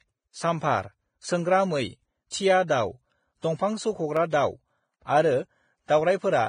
साम्भर, सोंग्रा मै, थिया दाउ, दंफां सौख'ग्रा दाउ आरो दावरायफोरा